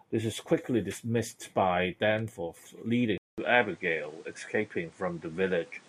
This is quickly dismissed by Danforth, leading to Abigail escaping from the village.